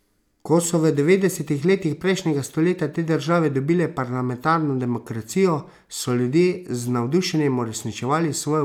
Ko so v devetdesetih letih prejšnjega stoletja te države dobile parlamentarno demokracijo, so ljudje z navdušenjem uresničevali svojo